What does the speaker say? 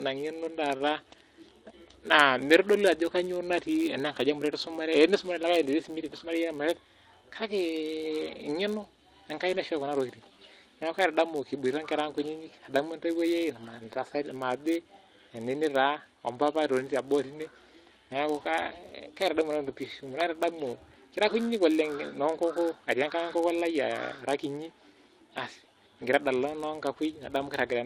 mitodolu ena enkaji emuret esumare enisumare olikae enesimiti nisumare iyie emuret eng'eno naa enkai naishoyo ena toki neeku adamu kinosita oo nkera ang kutiti maathe Nini taa ompapa etoni tee boo teine naitadamu noo nkoko ati ankag enkoko Ara kiti kigira adala oo noo nkakui nadamu kiragita